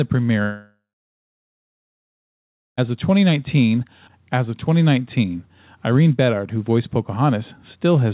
the premiere As of 2019, as of 2019, Irene Bedard, who voiced Pocahontas, still has